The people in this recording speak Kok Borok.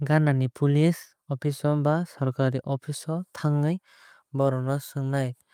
ganani police office ba sarkari office o thangwui borok no swngnai